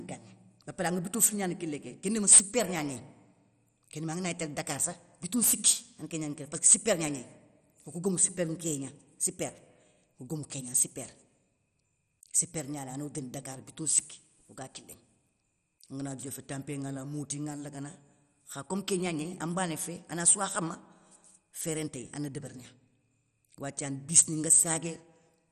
gani, ba paré anŋa bito fili gnana, kilé ké kén dima super gnagnéy, kén ndima angana gni tél dakar sakh, bito siki ani kégnagnana kilé passkeu super gnagnéy, okou gomou super nkiyé gna, super ogomou kégna super. Super gnanéy ano déni dakar bito siki oga kilénŋa, angana diofé tampiyé ŋanŋa, mouti ŋalagana, kom kégnagnéy an bana fé, anassoua khama, féré ntéy ane débérina. Wathiane biss ni nga saguéy,